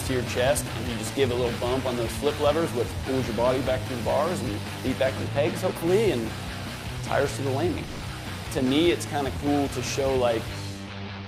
to your chest, and you just give a little bump on those flip levers, which pulls your body back to the bars and feet back to the pegs, hopefully, and tires to the landing. To me, it's kind of cool to show, like,